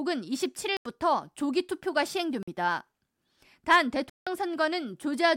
혹은 27일부터 조기 투표가 시행됩니다. 단 대통령 선거는 조지아주